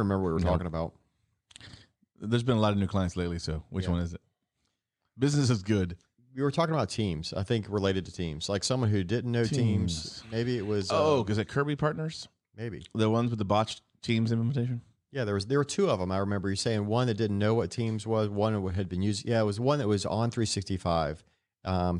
remember what we were no. talking about. There's been a lot of new clients lately, so which yeah. one is it? Business is good. We were talking about teams. I think related to teams, like someone who didn't know teams. teams maybe it was uh, oh, is it Kirby Partners, maybe the ones with the botched teams implementation. Yeah, there was there were two of them. I remember you saying one that didn't know what Teams was, one that had been used. Yeah, it was one that was on 365. Um,